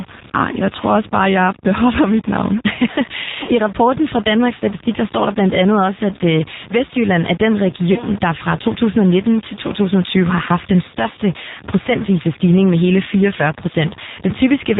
Nej, jeg tror også bare, at jeg beholder mit navn. I rapporten fra Danmarks Statistik, der står der blandt andet også, at øh, Vestjylland er den region, der fra 2019 til 2020 har haft den største procentvise stigning med hele 44 procent. Den typiske